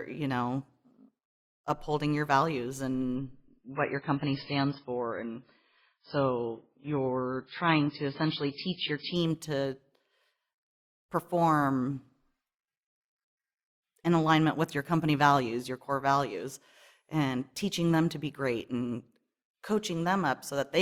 you know, upholding your values and what your company stands for, and so you're trying to essentially teach your team to perform in alignment with your company values, your core values and teaching them to be great and coaching them up so that they